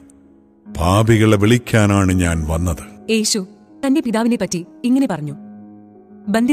പാപികളെ വിളിക്കാനാണ് ഞാൻ വന്നത് യേശു തന്റെ പിതാവിനെ പറ്റി ഇങ്ങനെ പറഞ്ഞു